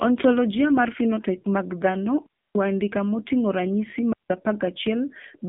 Ontologia mar phenotype mag dhano andika moting`o ranyisi 11